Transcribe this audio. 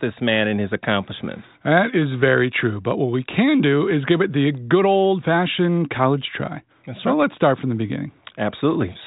this man and his accomplishments. That is very true. But what we can do is give it the good old fashioned college try. That's so right. let's start from the beginning. Absolutely.